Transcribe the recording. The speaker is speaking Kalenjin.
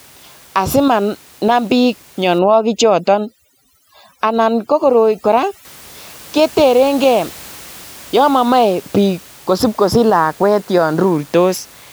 asimanam bik mionuokichoton, anan ko korpi koraa keterengee yon momoe bik kosipkosich lakwet yon ruitos